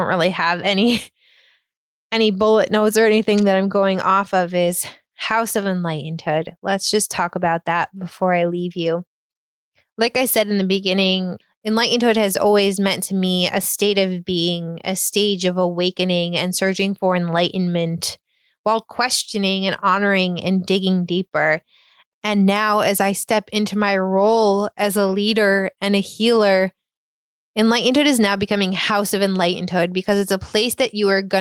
really have any. any bullet notes or anything that I'm going off of is House of Enlightenedhood. Let's just talk about that mm. before I leave you. Like I said in the beginning, Enlightenedhood has always meant to me a state of being, a stage of awakening and searching for enlightenment while questioning and honoring and digging deeper. And now, as I step into my role as a leader and a healer, Enlightenedhood is now becoming House of Enlightenedhood because it's a place that you are going